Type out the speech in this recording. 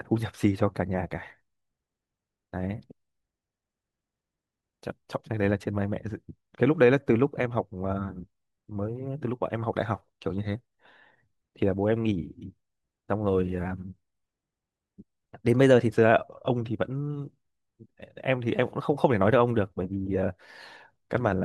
thu nhập gì cho cả nhà cả đấy trọng trọng cái đấy là trên vai mẹ cái lúc đấy là từ lúc em học à, mới từ lúc bọn em học đại học kiểu như thế thì là bố em nghỉ xong rồi à, đến bây giờ thì thực ra ông thì vẫn em thì em cũng không không thể nói được ông được bởi vì à, căn bản là